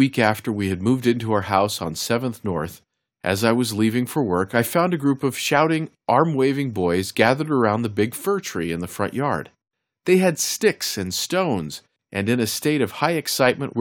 week after we had moved into our house on 7th North, as I was leaving for work, I found a group of shouting, arm waving boys gathered around the big fir tree in the front yard. They had sticks and stones, and in a state of high excitement were